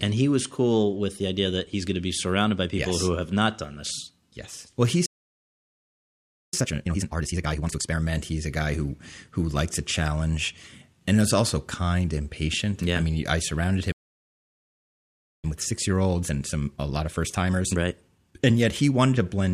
And he was cool with the idea that he's going to be surrounded by people yes. who have not done this. Yes. Well, he's such a you know he's an artist. He's a guy who wants to experiment. He's a guy who who likes a challenge, and is also kind and patient. Yeah. I mean, I surrounded him with six year olds and some a lot of first timers. Right. And yet he wanted to blend